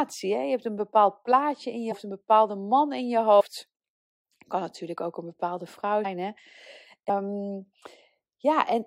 Hè? Je hebt een bepaald plaatje in je hoofd, een bepaalde man in je hoofd. Kan natuurlijk ook een bepaalde vrouw zijn. Hè? Ehm, ja, en,